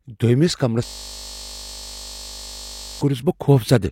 دویمِس كمرس course بہٕ خوفزدٕ ۔